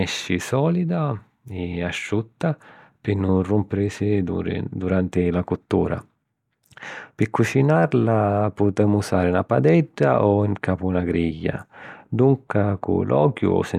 arrinesci solida e asciutta pi nun rumpirisi duranti la cuttura. Pi cucinarlla putemu usari na padedda o 'ncapu na griglia. Dunca cu l'ogghiu o